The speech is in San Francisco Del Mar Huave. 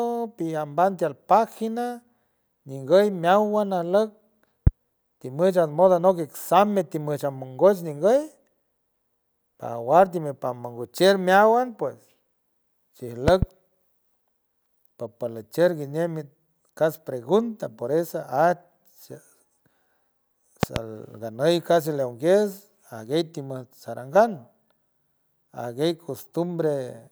piyam ban tiel pagina ninguey meawan ajlock timush aj mod anok ixamen timush amongoch ninguey pawar timi pangomonchier meawan pues chijlock paparlichier guiñe mi cas pregunta por es at salganey cas leonguies ajguey timos sarangan ajguey costumbre